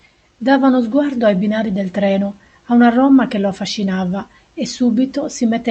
Dava uno sguardo ai binari del treno, a una Roma che lo affascinava, e subito si metteva